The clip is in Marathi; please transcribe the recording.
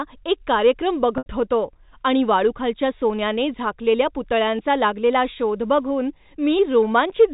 एक कार्यक्रम बघत होतो आणि वाळूखालच्या सोन्याने झाकलेल्या पुतळ्यांचा लागलेला शोध बघून मी रोमांचित